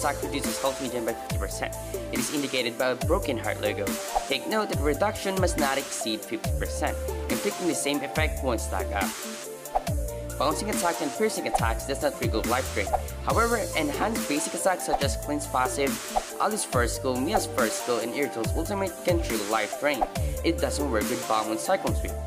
attack reduces health medium by 50%. It is indicated by a broken heart logo. Take note that reduction must not exceed 50%, inflicting the same effect once stack up bouncing attacks, and piercing attacks does not trigger life drain. However, enhanced basic attacks such as Clint's passive, Ali's first skill, Miya's first skill, and Irithel's ultimate can trigger life drain. It doesn't work with Balmond Cyclone Sweep,